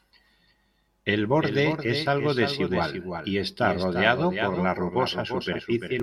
El borde es algo desigual, y está rodeado por la rugosa superficie